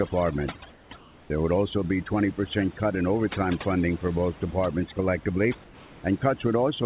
department. There would also be 20% cut in overtime funding for both departments collectively, and cuts would also